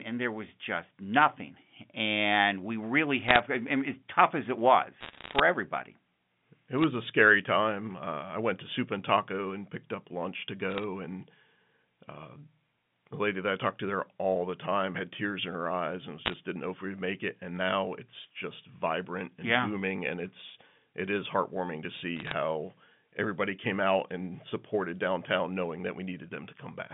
and there was just nothing. And we really have, as tough as it was for everybody. It was a scary time. Uh, I went to Soup and Taco and picked up lunch to go, and uh, the lady that I talked to there all the time had tears in her eyes and just didn't know if we'd make it. And now it's just vibrant and yeah. booming, and it's it is heartwarming to see how everybody came out and supported downtown, knowing that we needed them to come back.